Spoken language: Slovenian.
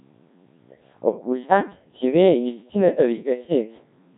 Okusa, ki veje iz Tinetovih besed.